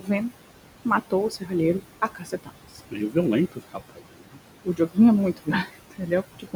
vendo, matou o serralheiro a cacetadas. Meio violento esse rapaz aí, né? O Dioguinho é muito violento. Ele é tipo